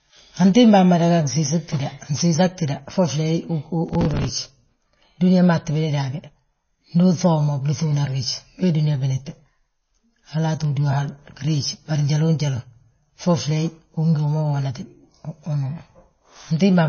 antiimbaa mmada ga a gnsiisa gtída, fo fleey uriij. Dúniyaa maa tti binidi habe, ndu uŧoo mo, blúŧi unan riij, we dúniyaa binite. Halaa ttu dúwa hal, giriij, bari njaloo njali, fo fleey ugí ngi wi ma woonate. Antiimbaa